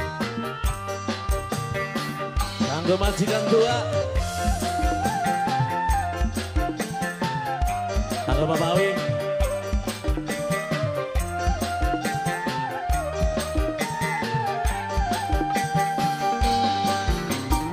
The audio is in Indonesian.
Tanggung majikan tua, Halo Bapak Awi.